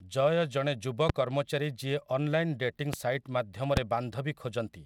ଜୟ ଜଣେ ଯୁବ କର୍ମଚାରୀ ଯିଏ ଅନ୍‌ଲାଇନ୍‌‌ ଡେଟିଂ ସାଇଟ୍ ମାଧ୍ୟମରେ ବାନ୍ଧବୀ ଖୋଜନ୍ତି ।